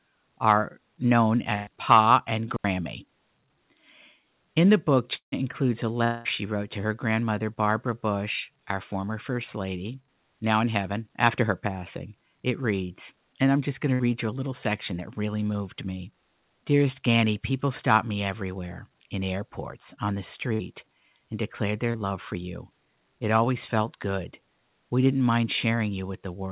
are known as Pa and Grammy. In the book, includes a letter she wrote to her grandmother, Barbara Bush, our former First Lady, now in heaven, after her passing. It reads, and I'm just going to read you a little section that really moved me. Dearest Ganny, people stopped me everywhere, in airports, on the street, and declared their love for you. It always felt good. We didn't mind sharing you with the